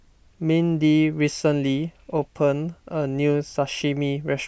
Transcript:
Mindy recently opened a new Sashimi